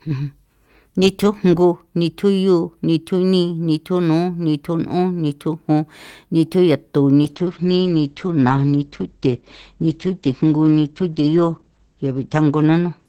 nithu jungu, nithu yu, nithu ni, nithu nu, nithu n'on, nithu jon, nithu yatu, nithu jni, nithu na, nithu the, nithu the jngu, nithu the yo, ge bitan ngo nanu.